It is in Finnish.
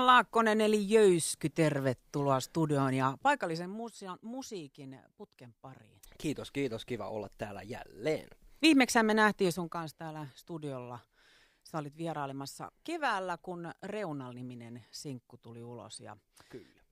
Laakkonen eli Jöysky, tervetuloa studioon ja paikallisen musiikin putken pariin. Kiitos, kiitos. Kiva olla täällä jälleen. Viimeksi me nähtiin sun kanssa täällä studiolla. Sä olit vierailemassa keväällä, kun Reunal-niminen sinkku tuli ulos. Ja Kyllä.